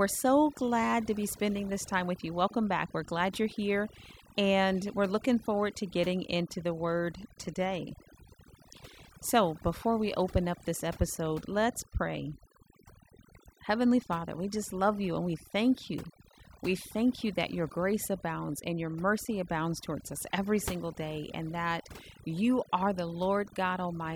we're so glad to be spending this time with you. Welcome back. We're glad you're here, and we're looking forward to getting into the Word today. So, before we open up this episode, let's pray. Heavenly Father, we just love you and we thank you we thank you that your grace abounds and your mercy abounds towards us every single day, and that you are the Lord God Almighty,